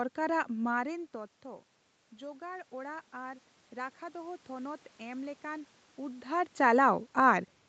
ᱥᱚᱨᱠᱟᱨ ᱟᱜ ᱢᱟᱨᱮᱱ ᱛᱚᱛᱷᱛᱚ, ᱡᱚᱜᱟᱲ ᱚᱲᱟᱜ ᱟᱨ ᱨᱟᱠᱷᱟᱫᱚᱦᱚ ᱛᱷᱚᱱᱚᱛ ᱮᱢ ᱞᱮᱠᱟᱱ ᱩᱫᱷᱫᱷᱟᱹᱨ ᱪᱟᱞᱟᱣ ᱟᱨ